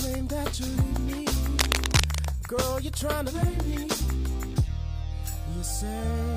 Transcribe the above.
claim that you need me, girl. You're trying to blame me. You say